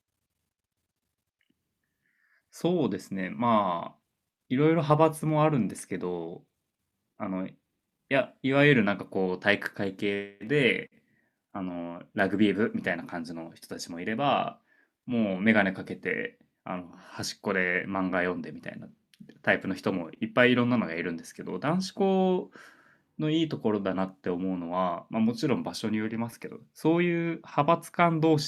そうですね、まあ、いろいろ派閥もあるんですけど、あの、いや、いわゆるなんかこう、体育会系で、あの、ラグビー部みたいな感じの人たちもいれば、もう眼鏡かけて、あの、端っこで漫画読んでみたいなタイプの人もいっぱいいろんなのがいるんですけど、男子校のいいところだなって思うのは、まあもちろん場所によりますけど、そういう派閥間同士